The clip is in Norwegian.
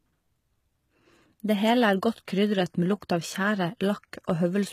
Det hele er godt krydret med lukt av tjære, lakk og høvelspon.